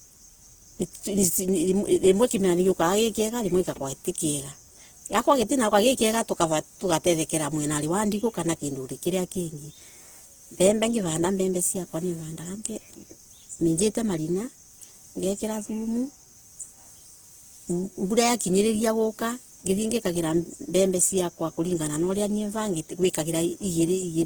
rimwe kimera ni giukaga gie kega na rimwe gita kiega giauka gi kiega tukavanda tugatethekera mwina wa ndigu kana kindu kiria kingi mbembe ngivanda mbembe ciakwa vandaga midite ngekira thumu mbura yakinyiriria guka ngaoka ngikagira mbembe ciakwa igiri